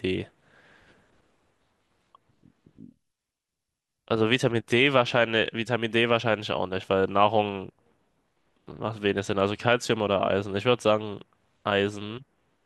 D. Also Vitamin D wahrscheinlich, Vitamin D wahrscheinlich auch nicht, weil Nahrung macht wenig Sinn. Also Calcium oder Eisen. Ich würde sagen Eisen.